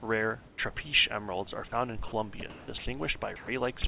Rare "trapiche" emeralds are found in Colombia, distinguished by ray-like